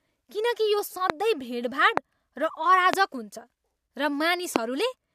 किनकि यो सधैँ भिडभाड र अराजक हुन्छ र मानिसहरूले